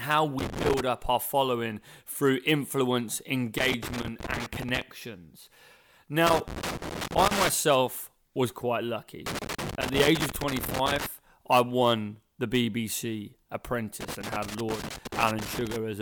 how we build up our following through influence, engagement, and connections. Now, I myself was quite lucky. At the age of 25, I won the BBC apprentice and had Lord Alan Sugar as